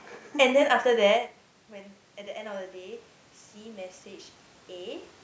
and then after that when at the end of the day C messaged A